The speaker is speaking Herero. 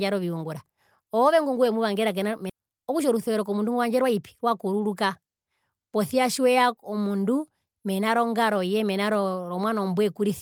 oviungura oove ngwi ngwemuvangera kena mena okutja orusuvero komundu ngo handje rwaipi rwakururuka posia tjiweya komundu mena rongaroye mena romwano mbwekurisiwa